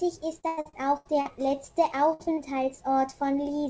ist das auch der letzte Aufenthaltsort von